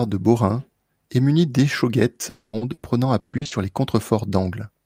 de Beaurain est munie d'échauguettes rondes prenant appui sur les contreforts d'angle.